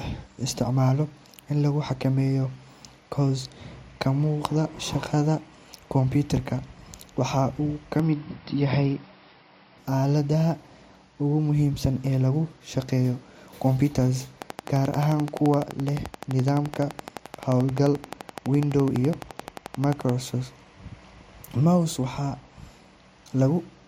isticmaalo in lagu xakameeyo cursor ka muuqda shaashadda computer. Waxa uu ka mid yahay aaladaha ugu muhiimsan ee lagu shaqeeyo computers, gaar ahaan kuwa leh nidaamka hawlgalka Windows iyo MacOS. Mouse-ka waxaa lagu